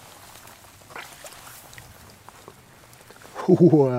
Wow.